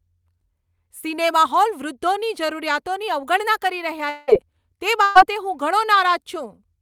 Cinema hall વૃદ્ધોની જરૂરિયાતોની અવગણના કરી રહ્યાં છે, તે બાબતે હું ઘણો નારાજ છું.